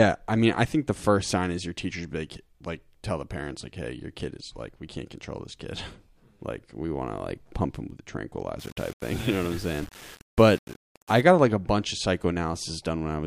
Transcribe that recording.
yeah, I mean, I think the first sign is your teachers be like, tell the parents like, hey, your kid is like, we can't control this kid. like we want to like pump him with a tranquilizer type thing. You know what I'm saying? But I got like a bunch of psychoanalysis done when I